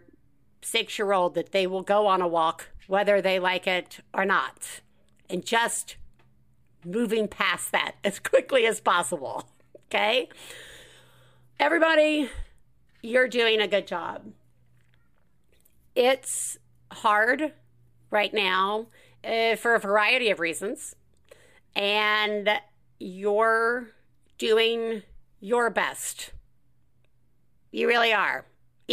six year old that they will go on a walk whether they like it or not. And just moving past that as quickly as possible. Okay? Everybody, you're doing a good job. It's hard right now uh, for a variety of reasons, and you're doing your best. You really are,